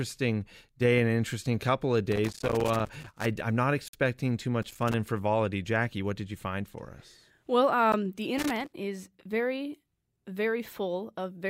interesting day and an interesting couple of days. So I, I'm not expecting expecting too much fun and frivolity. Jackie, what did you find for us? Well, um, the internet is very, very full of very